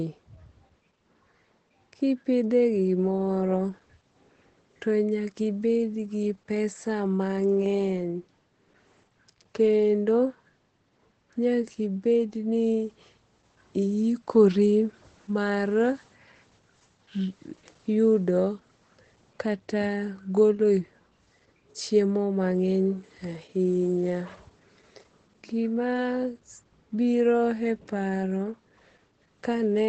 kipidhe gimoro to nyakibed gi pesa mang'eny. Kendo nyakibed ni ihikori mar yudo kata golo chiemo mang'eny ahinya. Gima biro e paro kanene